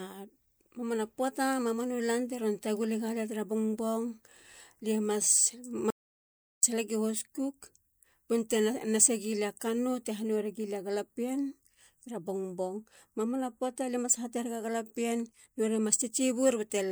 a mamana poata. mamanu lan teron tagulegalia tara bongbong. mam lagi hoskuk bunte nase gilia kanou te hano regilia galapien tara bongbong. mamana poata. lie mas hate rega galapien. norie mas tsitsibur bate